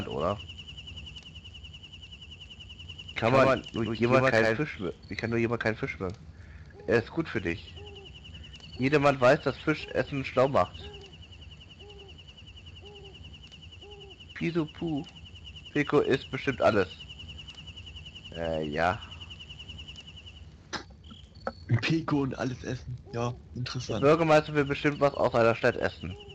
oder? Kann man nur jemand keinen Fisch mehr. Ich kann nur jemand keinen Fisch mehr. Er ist gut für dich. Jedermann weiß, dass Fisch essen schlau macht. Piso Puh. Pico ist bestimmt alles. Äh, ja. Pico und alles essen. Ja, interessant. Der Bürgermeister will bestimmt was aus einer Stadt essen.